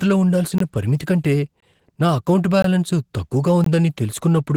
ఉండాల్సిన పరిమితి కంటే నా ఎకౌంటు బ్యాలెన్స్ తక్కువగా ఉందని తెలుసుకున్నప్పుడు